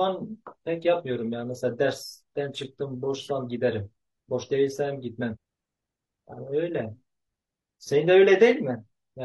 an pek yapmıyorum ya. Mesela dersten çıktım, boşsam giderim. Boş değilsem gitmem. Yani öyle. Senin de öyle değil mi?